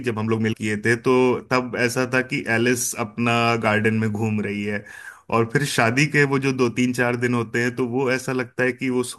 जब हम लोग मिलके किए थे तो तब ऐसा था कि एलिस अपना गार्डन में घूम रही है और फिर शादी के वो जो दो तीन चार दिन होते हैं तो वो ऐसा लगता है कि उस